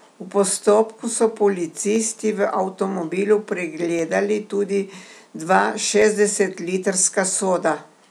V postopku so policisti v avtomobilu pregledali tudi dva šestdeset litrska soda.